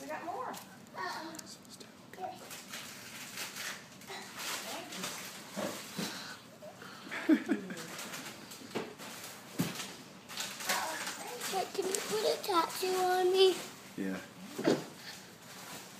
But can you put a tattoo on me? Yeah.